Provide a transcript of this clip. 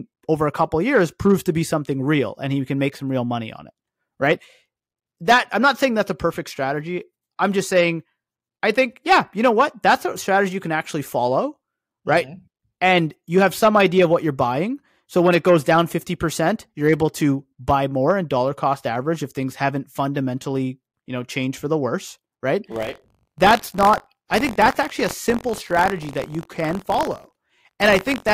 over a couple years proves to be something real and he can make some real money on it, right? That I'm not saying that's a perfect strategy. I'm just saying I think yeah, you know what? That's a strategy you can actually follow, right? And you have some idea of what you're buying so when it goes down 50%, you're able to buy more and dollar cost average if things haven't fundamentally, you know, changed for the worse, right? Right. That's not I think that's actually a simple strategy that you can follow. And I think